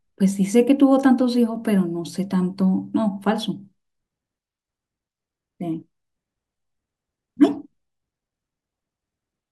pues sí sé que tuvo tantos hijos, pero no sé tanto, no, falso. Sí. Ay,